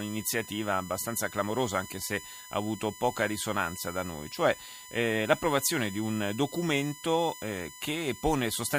un'iniziativa abbastanza clamorosa, anche se ha avuto poca risonanza da noi, cioè eh, l'approvazione di un documento eh, che pone